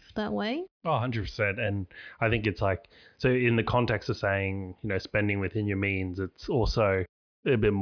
that way. Oh, 100%. And I think it's like, so in the context of saying, you know, spending within your means, it's also a bit